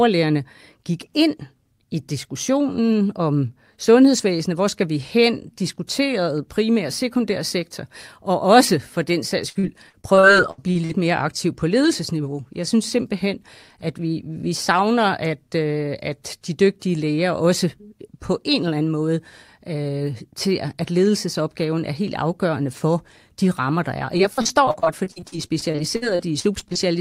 overlægerne gik ind i diskussionen om sundhedsvæsenet, hvor skal vi hen, diskuteret primær og sekundær sektor, og også for den sags skyld prøvet at blive lidt mere aktiv på ledelsesniveau. Jeg synes simpelthen, at vi, vi savner, at, øh, at de dygtige læger også på en eller anden måde øh, til, at ledelsesopgaven er helt afgørende for de rammer, der er. Og jeg forstår godt, fordi de er specialiserede, de er subspecialiserede,